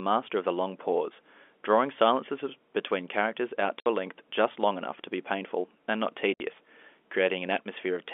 master of the long pause, drawing silences between characters out to a length just long enough to be painful and not tedious, creating an atmosphere of